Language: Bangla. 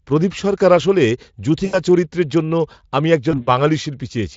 প্রদীপ সরকার আসলে যূথিকা চরিত্রের জন্য আমি একজন বাঙালি শিল্পী চেয়েছিলাম